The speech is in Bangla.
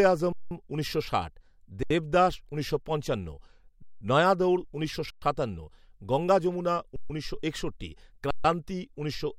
এ আজম উনিশশো ষাট, দেবদাস উনিশশো পঞ্চান্ন, নয়া দঔর উনিশশো সাতান্ন, গঙ্গা যমুনা উনিশশো একষট্টি, ক্রান্তি উনিশশো